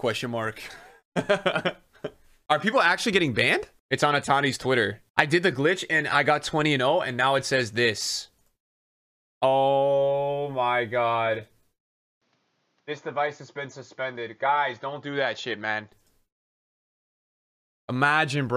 question mark? Are people actually getting banned? It's on Atani's Twitter. I did the glitch and I got 20 and 0 and now it says this. Oh my god. This device has been suspended. Guys, don't do that shit, man. Imagine,